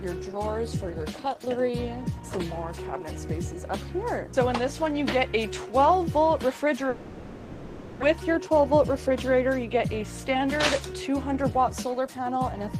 your drawers for your cutlery, some more cabinet spaces up here. So in this one you get a 12 volt refrigerator with your 12 volt refrigerator you get a standard 200 watt solar panel and a